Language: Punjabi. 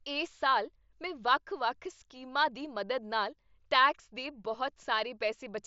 ਇਸ ਸਾਲ ਮੈਂ ਵੱਖ ਵੱਖ ਸਕੀਮਾਂ ਦੀ ਮਦਦ ਨਾਲ ਟੈਕਸ ਦੇ ਬਹੁਤ ਸਾਰੇ ਪੈਸੇ